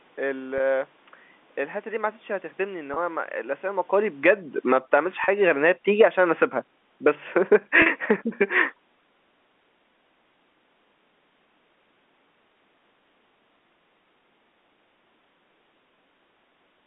الحته دي ما عادتش هتخدمني ان هو ما... الاسئله المقالي بجد ما بتعملش حاجه غير ان هي بتيجي عشان انا اسيبها بس